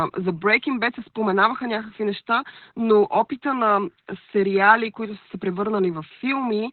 за Breaking Bad се споменаваха някакви неща, но опита на сериали, които са се превърнали в филми,